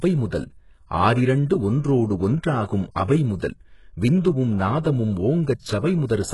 ஆறிரண்டு ஒன்றோடு ஒன்றாகும்அவைமுதல் விந்துவும் நாதமும் ஓங்கச்சவைமுதற்